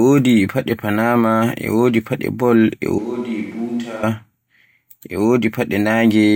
wodi faɗe Panama, e wodi faɗe bol, e wodi boater, e wodi faɗe nange,